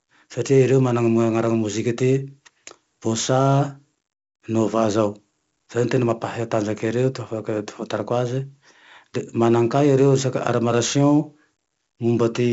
satria ereo manane anaramoey ty Bosa Nova zao, zay zane tena mampatanjaky ereo ty ahafantarako aze, le mana ka ereo resaky ara marisiô momba ty,